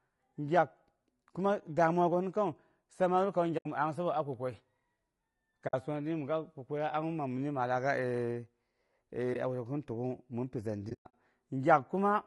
Gyak kuma damuwa gosɨn pang gyak damuragosɨn kowai samanika wu, mi a sabo man akukwəi, kasuwa bi kukwəi bi ga guk kukwəiyu ga guk sɨn təmongngu nan pi zindi, ayak kuma